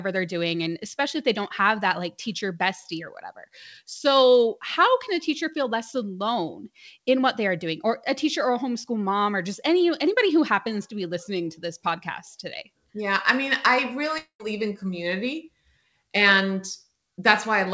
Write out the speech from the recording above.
they're doing, and especially if they don't have that like teacher bestie or whatever. So, how can a teacher feel less alone in what they are doing, or a teacher or a homeschool mom, or just any anybody who happens to be listening to this podcast today? Yeah, I mean, I really believe in community, and that's why I